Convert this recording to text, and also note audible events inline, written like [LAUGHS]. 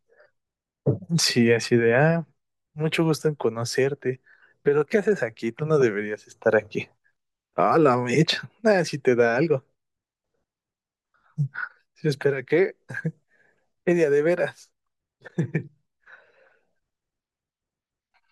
sí, así de, ah, mucho gusto en conocerte. Pero ¿qué haces aquí? Tú no deberías estar aquí. Ah, la mecha. Ah, si te da algo. Si espera, ¿qué? Media de veras. [LAUGHS]